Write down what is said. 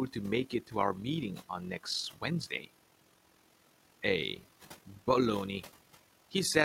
to make it to our meeting on next Wednesday. A. Baloney. He says